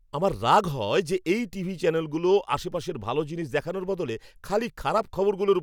আমার রাগ হয় যে এই টিভি চ্যানেলগুলো আশেপাশের ভাল জিনিস দেখানোর বদলে খালি খারাপ খবরগুলোর